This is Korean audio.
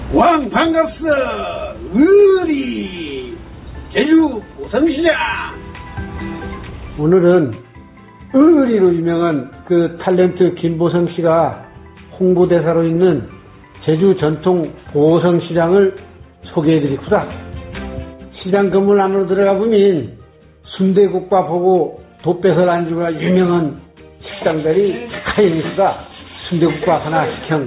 우왕 반갑스 의리 제주 보성시장 오늘은 의리로 유명한 그 탤런트 김보성 씨가 홍보대사로 있는 제주 전통 보성 시장을 소개해드리구다 시장 건물 안으로 들어가 보면 순대국밥하고 돗배설 안주가 유명한 식당들이 하여 있다 순대국밥 하나 시켜